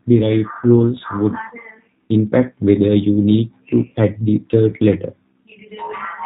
rule would impact whether you need to add the third letter.